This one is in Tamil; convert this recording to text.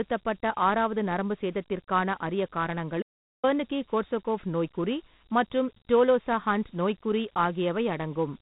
ஆறாவது நரம்பு சேதத்திற்கான அரிய காரணங்களில் வெர்னிக்கி-கோர்சகோஃப் நோய்க்குறி மற்றும் டோலோசா-ஹன்ட் நோய்க்குறி ஆகியவை அடங்கும்.